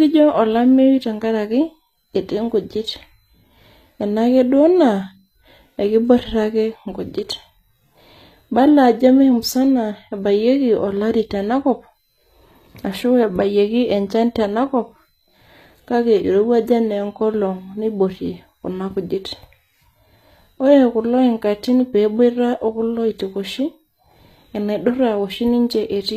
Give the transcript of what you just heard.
olameyu tenkaraki etii nkujit enake duo nakiborira nkujit Idolta ajo memusana ebayieki olaru tenakop ashu ebayieki enchan kake irowuaja enkolong niborie kuna kujit ore kulo ingati peboito ekulo oitosho na enaidura oshi etii